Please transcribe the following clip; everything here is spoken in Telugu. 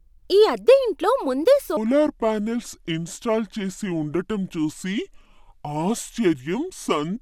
ఈ అద్దె ఇంట్లో ముందే సోలార్ పానెల్స్ ఇన్స్టాల్ చేసి ఉండటం చూసి ఆశ్చర్యం,